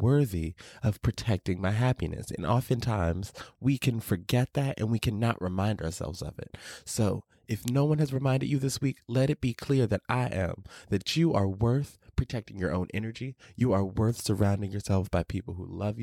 worthy of protecting my happiness. And oftentimes we can forget that and we cannot remind ourselves of it. So if no one has reminded you this week, let it be clear that I am, that you are worth protecting your own energy. You are worth surrounding yourself by people who love you.